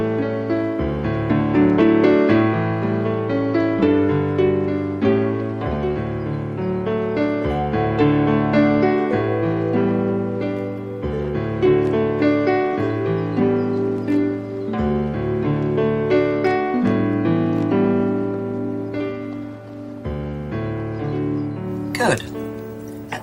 Good.